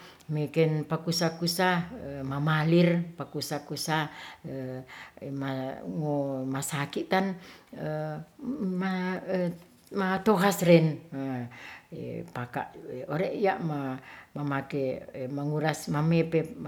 meken pakusa kusa mamalir pakusa kusa ngomasaki ten matohas ren paka' ore' ya' mamake manguras mamepe